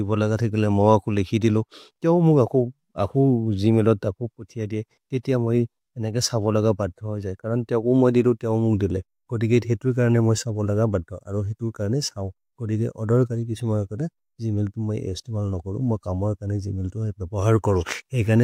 दीबो लग थेकेले म अको लेखि दीलो तेव मु अको ग्मैलो धकु पुथिय दी। केतिय मै सबो लग बद्धो होइ जये करन् तेव उ मधिदो तेव मु दीले। ओदिगे हेतु करने मै सबो लग बद्धो अरो हेतु करने सओ। ओदिगे ओर्देर् करि किसि म कदे ग्मैल् तु मै एस्तिमल् न करो म कमल् कने ग्मैल् तु है पे बहर् करो। एकने